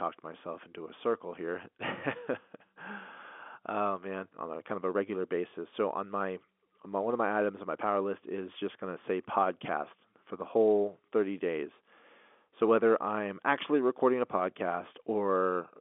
talked myself into a circle here. oh man, on a kind of a regular basis. So on my, my one of my items on my power list is just going to say podcast for the whole 30 days. So whether I'm actually recording a podcast or